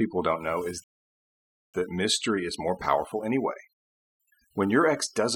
people don't know is that mystery is more powerful anyway. When your ex doesn't